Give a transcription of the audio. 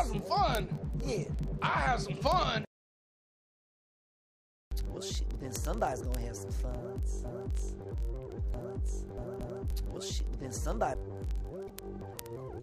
some fun? Yeah. I have some fun. Well, shit, then somebody's gonna have some fun. Well, shit, well, then somebody.